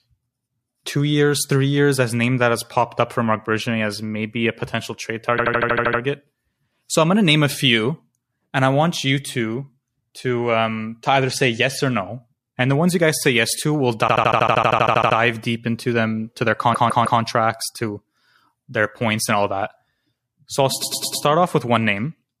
two years, three years as name that has popped up from Mark Bergevin as maybe a potential trade target. So I'm going to name a few, and I want you two to um, to either say yes or no. And the ones you guys say yes to, we'll dive deep into them, to their contracts, to their points, and all that. So I'll start off with one name.